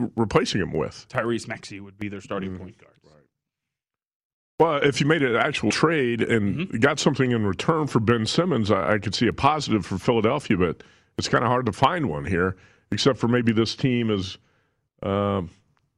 replacing him with? Tyrese Maxey would be their starting mm-hmm. point guard. Right. Well, if you made an actual trade and mm-hmm. got something in return for Ben Simmons, I, I could see a positive for Philadelphia, but it's kind of hard to find one here, except for maybe this team is. Uh,